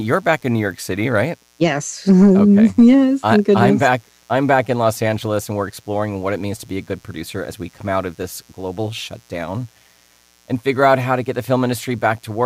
you're back in New York City, right? Yes. Okay. yes. I, I'm back. I'm back in Los Angeles, and we're exploring what it means to be a good producer as we come out of this global shutdown and figure out how to get the film industry back to